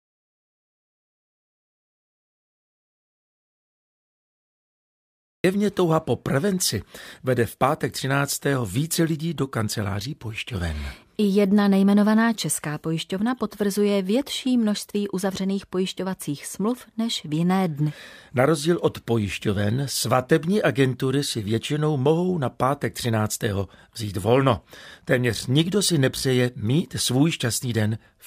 muži zjevně touha po prevenci vede v pátek 13. více lidí do kanceláří pojišťoven. I jedna nejmenovaná česká pojišťovna potvrzuje větší množství uzavřených pojišťovacích smluv než v jiné dny. Na rozdíl od pojišťoven, svatební agentury si většinou mohou na pátek 13. vzít volno. Téměř nikdo si nepřeje mít svůj šťastný den v